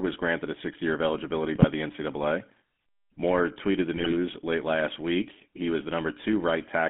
was granted a 6 year of eligibility by the NCAA. Moore tweeted the news late last week. He was the number two right tackle